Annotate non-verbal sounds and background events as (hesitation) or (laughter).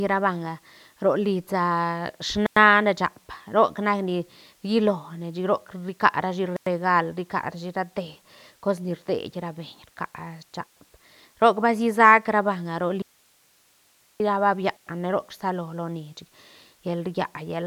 ra banga ro lis (hesitation) snaan shaap roc nac ni rllilone chic roc rri ca rashi regaal rri ca rashi rate cosh ni rdei ra beñ rca a shaap roc ba sisac ra banga rolis tisa ba- ba biane roc rsalo loni chic llal rillaa llal